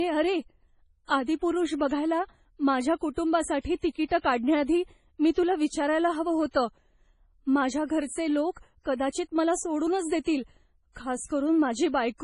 अरे! "आदिपुरुष" बघायला माझ्या कुटुंबासाठी तिकिटं काढण्याआधी मी तुला विचारायला हवं होतं. माझ्या घरचे लोक कदाचित मला सोडूनच देतील, खास करून माझी बायको.